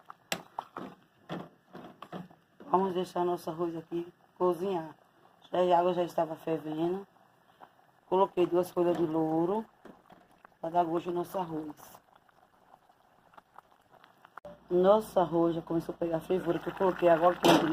Vamos deixar nosso arroz aqui cozinhar. Já a água já estava fervendo. Coloquei duas folhas de louro para dar gosto no nosso arroz. Nossa arroz já começou a pegar fervura, que eu coloquei água quente, né,